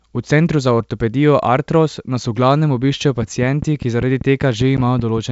V centru za ortopedijo Artros nas v glavnem obiščejo pacienti, ki zaradi teka že imajo določene